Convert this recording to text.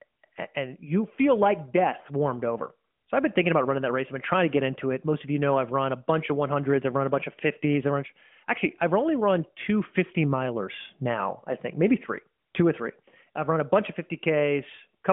and you feel like death warmed over. So I've been thinking about running that race. I've been trying to get into it. Most of you know I've run a bunch of 100s. I've run a bunch of 50s. I run actually I've only run two 50 milers now. I think maybe three, two or three. I've run a bunch of 50ks, couple